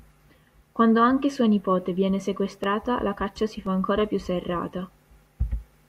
Quando anche sua nipote viene sequestrata la caccia si fa ancora più serrata.